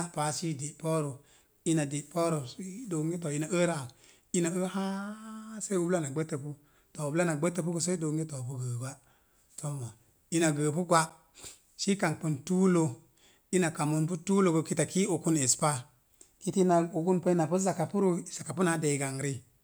nai paa sə i de pouro. Ina de pouro sə i dook bonge ina əə ra'aak, iná əə haa sei ubla na gbətəpu. To, ubla na gbətə pu sei i doole bonge to bo gəə gwa. sommo ina gəəpu gwa sə i kamkpən tuulo, ina kaməu pu tuulo gə kitaki i okən es pa. Kitinan ogən pa ina pu zakapurə, i zakapu naa dei gangri.